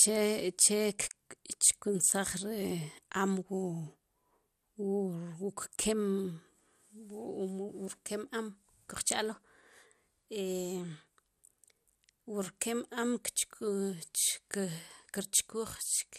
che che chkunsaj ri am wu wu rkkem wu wu rkem am kuj cha'lo wu wu rkem am ke kech chkuj chke